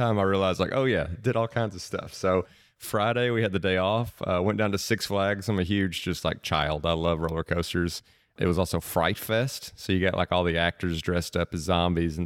time I realize, like, oh yeah, did all kinds of stuff. So Friday we had the day off. Uh, went down to Six Flags. I'm a huge, just like child. I love roller coasters. It was also Fright Fest, so you got like all the actors dressed up as zombies and